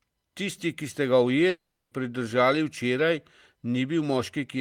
Tisti, ki ste ga ujeli pridržali včeraj, ni bil moški, ki